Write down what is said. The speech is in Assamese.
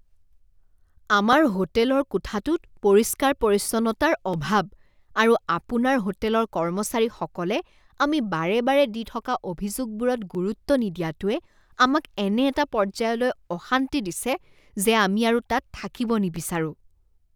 আমাৰ হোটেলৰ কোঠাটোত পৰিষ্কাৰ পৰিচ্ছন্নতাৰ অভাৱ আৰু আপোনাৰ হোটেলৰ কৰ্মচাৰীসকলে আমি বাৰে বাৰে দি থকা অভিযোগবোৰত গুৰুত্ব নিদিয়াটোৱে আমাক এনে এটা পৰ্যায়লৈ অশান্তি দিছে যে আমি আৰু তাত থাকিব নিবিচাৰোঁ।